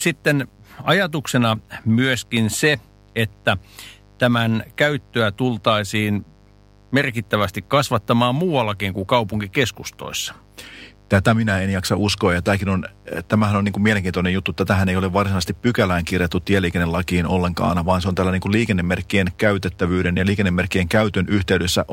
sitten ajatuksena myöskin se, että tämän käyttöä tultaisiin merkittävästi kasvattamaan muuallakin kuin kaupunkikeskustoissa. Tätä minä en jaksa uskoa ja on, tämähän on niin kuin mielenkiintoinen juttu. tähän ei ole varsinaisesti pykälään kirjattu tieliikennelakiin ollenkaan, vaan se on tällä niin kuin liikennemerkkien käytettävyyden ja liikennemerkkien käytön yhteydessä